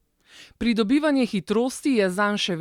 Pridobivanje hitrosti je zanj še